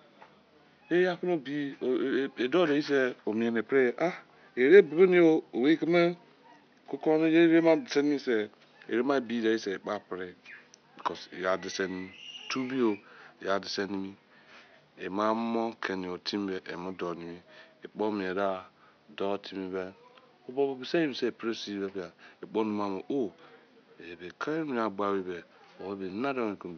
irapume daude idode gese ikpo mien deapree akpoo nimi atare emi mekeme epime nana don edode ye semina apree enenadon meneke